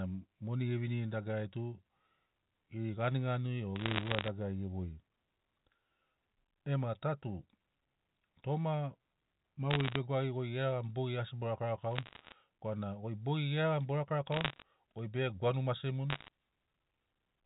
benamo moni ge vinirini dagarari tu geri ganigani o geri ura dagarari ge voini. Ema ta tu toma maguri be gwagigi goi bogi asi bo rakrakauni korana goi bogi geregamu bo rakarakauni goi bege gwanu masemuni